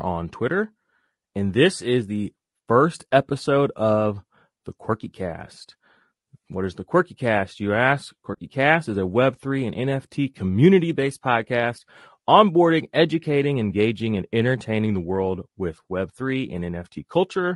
on Twitter. And this is the first episode of the Quirkie Cast. What is the Quirkie Cast, you ask? Quirkie Cast is a Web3 and NFT community based podcast onboarding, educating, engaging, and entertaining the world with Web3 and NFT culture,